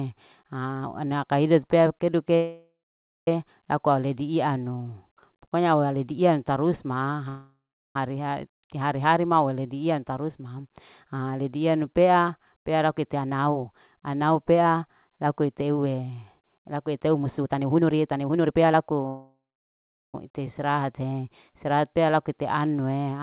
haa ana akahido pea keduke lako au ledi ianu pokonya au ledi iatarus ma hari. harima au ledi iya tarus mam haa ledi iay nupea laku ite anau pea laku ite ue. laku ite musu tanu hunuri tanu hunuri pea laku ite istirahate. istirahat pea laku ite anue